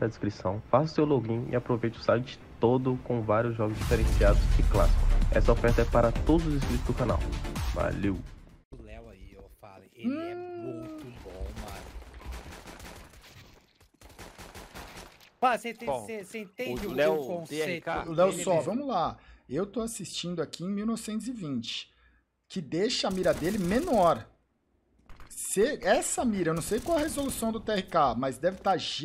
da descrição, faça seu login e aproveite o site todo com vários jogos diferenciados e clássicos. Essa oferta é para todos os inscritos do canal. Valeu! Pá, você, tem, entende o, o Léo, conceito? o Léo só, vamos lá. Eu tô assistindo aqui em 1920, que deixa a mira dele menor. Se, essa mira, eu não sei qual a resolução do TRK, mas deve estar tá